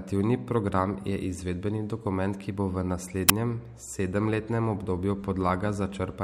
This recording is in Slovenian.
Operativni program je izvedbeni dokument, ki bo v naslednjem sedemletnem obdobju podlaga za črpanje